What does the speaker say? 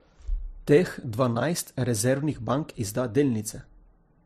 Teh dvanajst rezervnih bank izda delnice.